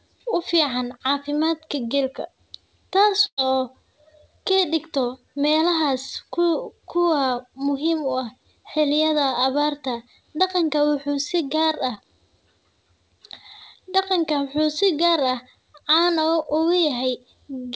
u fiican caafimaadka geela, taas oo ka dhigta meelahaas kuwo muhiim u ah xilliyada abaarta. Dhaqankan wuxuu si gaar ah caan uga yahay